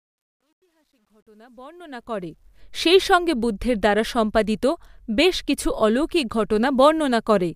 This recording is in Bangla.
জীবনের ঐতিহাসিক ঘটনা বর্ণনা করে, সেইসঙ্গে বুদ্ধের দ্বারা সম্পাদিত বেশ কিছু অলৌকিক ঘটনা বর্ণনা করে।